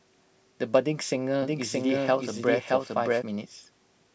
the budding singer easily held her breath for five minutes